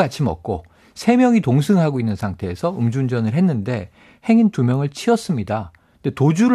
같이 먹고 세 명이 동승하고 있는 상태에서 음주운전을 했는데 행인 두 명을 치였습니다. 근데 도주를